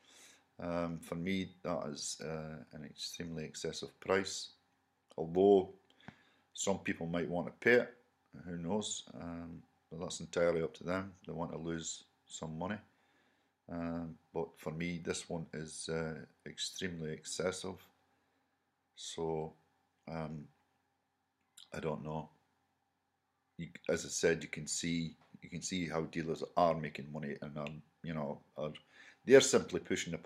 Um, for me, that is uh, an extremely excessive price, although some people might want to pay it, who knows, um, but that's entirely up to them. They want to lose some money. Um, but for me, this one is uh, extremely excessive, so um, I don't know. You, as I said, you can see you can see how dealers are making money and are you know are they're simply pushing the